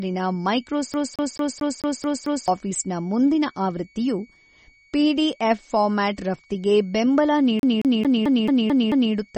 Microsoft ಆಫೀಸ್‌ನ ಮುಂದಿನ ಆವೃತ್ತಿಯು ಪಿಡಿಎಫ್ ಫಾರ್ಮ್ಯಾಟ್ ರಫ್ತಿಗೆ ಬೆಂಬಲ ನೀಡುತ್ತದೆ